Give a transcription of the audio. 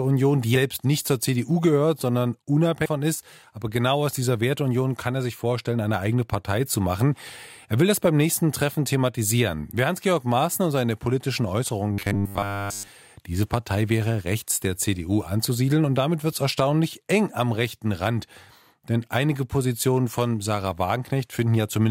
Werteunion, die selbst nicht zur CDU gehört, sondern unabhängig davon ist. Aber genau aus dieser Werteunion kann er sich vorstellen, eine eigene Partei zu machen. Er will das beim nächsten Treffen thematisieren. Wer Hans-Georg Maaßen und seine politischen Äußerungen kennt, weiß, diese Partei wäre rechts der CDU anzusiedeln und damit wird es erstaunlich eng am rechten Rand. Denn einige Positionen von Sarah Wagenknecht finden ja zumindest